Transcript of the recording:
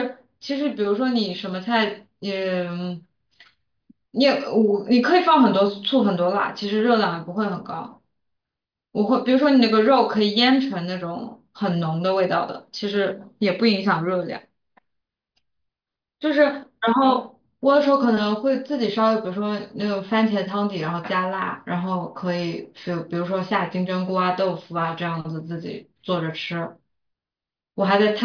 其实比如说你什么菜，嗯，你也我你可以放很多醋很多辣，其实热量也不会很高。我会，比如说你那个肉可以腌成那种很浓的味道的，其实也不影响热量。就是，然后我有时候可能会自己烧，比如说那种番茄汤底，然后加辣，然后可以就比如说下金针菇啊、豆腐啊这样子自己做着吃。我还在探